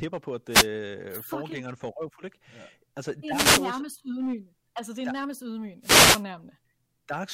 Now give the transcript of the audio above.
hæpper på, at øh, forgængeren får røvfuld, ikke? Ja. Altså, det er Dark Souls... nærmest ydmygende. Altså, det er ja. nærmest ydmygende og fornærmende. Dark